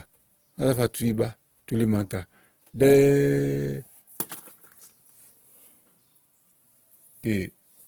ú náa za fa tu iba tu yili màntà ɖɛ́ɛ tè